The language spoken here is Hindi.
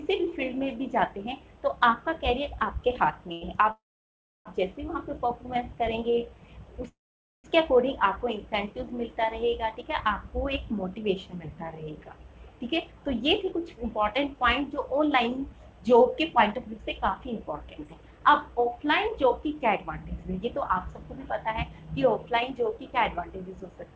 किसी भी फील्ड में भी जाते हैं तो आपका कैरियर आपके हाथ में है आप जैसे वहाँ पर परफॉर्मेंस करेंगे उसके अकॉर्डिंग आपको इंसेंटिव मिलता रहेगा ठीक है आपको एक मोटिवेशन मिलता रहेगा ठीक है तो ये थे कुछ इंपॉर्टेंट पॉइंट जो ऑनलाइन जॉब के पॉइंट ऑफ व्यू से काफ़ी इंपॉर्टेंट है अब ऑफलाइन जॉब की क्या एडवांटेजेस है ये तो आप सबको भी पता है कि ऑफलाइन जॉब की क्या एडवांटेजेस हो सकती